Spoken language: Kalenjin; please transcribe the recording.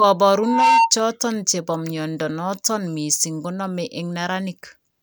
kabarunaik choton chebo mnyondo noton missing koname en neranik